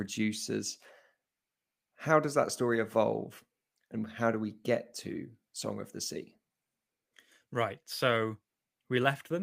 producers how does that story evolve and how do we get to Song of the Sea? Right. So we left them